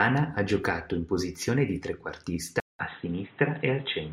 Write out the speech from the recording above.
Ghana ha giocato in posizione di trequartista a sinistra e al centro.